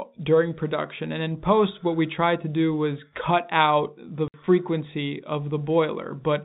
during production. And in post, what we tried to do was cut out the frequency of the boiler. But